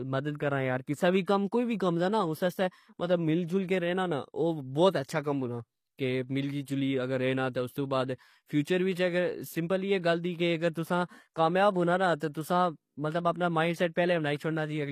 مدد کرنا کسہ وی کم کوئی وی کمدا نا اس تہ مل جل کہ رہنا نا او بوت اچھا کم ہونا کہ ملی جلی رہنا تہ فیوچر وچ اگر سمپل ایہ گل دی کہ اگر تسا کامیاب ہونا نا تہ تساں اپنا مائنڈ سیٹ پہلے بنائی شوڑنا کہ اگلے